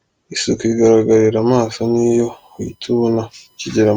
Isuku igaragararira amaso niyo uhita ubona ukigera